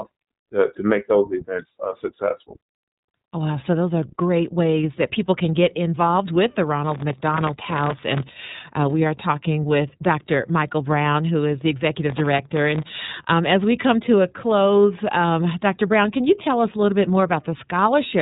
to, uh, to make those events uh, successful. Wow, so those are great ways that people can get involved with the Ronald McDonald House. And uh, we are talking with Dr. Michael Brown, who is the executive director. And um, as we come to a close, um, Dr. Brown, can you tell us a little bit more about the scholarship